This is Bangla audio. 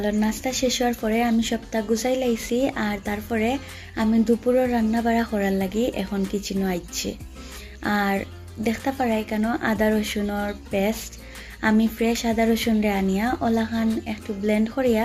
নাস্তা শেষ হওয়ার পরে আমি সবটা গুছাই লাইছি আর তারপরে আমি দুপুরের রান্না বাড়া করার লাগি এখন কিচেনও আইছি আর দেখতে পারাই কেন আদা রসুনের পেস্ট আমি ফ্রেশ আদা রসুন রে আনিয়া ওলাখান একটু ব্লেন্ড করিয়া